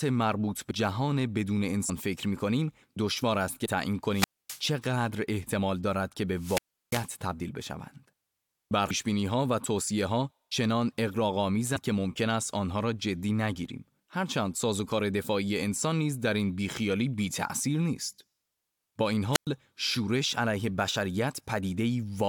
مربوط به جهان بدون انسان فکر می کنیم دشوار است که تعیین کنیم چقدر احتمال دارد که به تبدیل بشوند برخی پیش ها و توصیه ها چنان زند که ممکن است آنها را جدی نگیریم هرچند سازوکار دفاعی انسان نیز در این بیخیالی بی تأثیر نیست با این حال شورش علیه بشریت پدیده‌ای